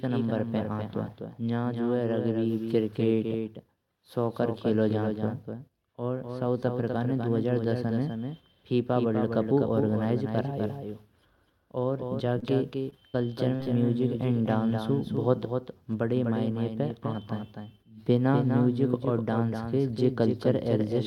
एक नंबर पे आनतुए न्जा जो है रग्बी क्रिकेट सॉकर खेलो जानतुए। और साउथ अफ्रीका ने दो हजार दस में फीफा वर्ल्डकपु ओर्गेनाइज करयो। और जाके कल्चर में म्यूज़िक एंड डांस बहुत बड़े मायने पे आनताये बिना म्यूज़िक और डांस के जे कल्चर एक्ज़िस्ट